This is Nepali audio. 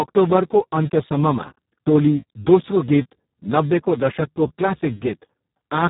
अक्टोबरको अन्त्यसम्ममा, टोली दोस्रो गीत नब्बेको दशकको क्लासिक गीत